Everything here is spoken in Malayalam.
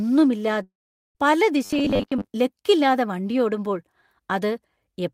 പല ദിശയിലേക്കും ലക്കില്ലാതെ വണ്ടിയോടുമ്പോള്‍ അത്